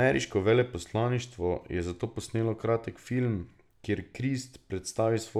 Ameriško veleposlaništvo je zato posnelo kratek film, kjer Krist predstavi svojo